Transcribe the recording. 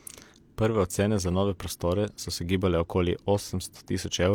Prve ocene za nove prostore so se gibale okoli osemsto tisoč